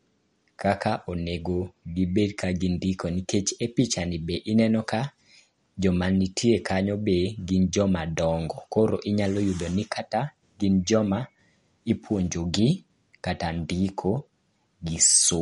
kaka onego gibed kaka gindiko nikech e pichani be ineno ka joma nitie kanyo be gin jomadongo. Koro inyalo yudo ni kata gin joma ipuonjogi kata ndiko gi